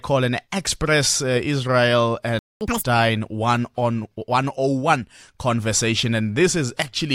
call an express uh, Israel and Palestine one on one oh one conversation, and this is actually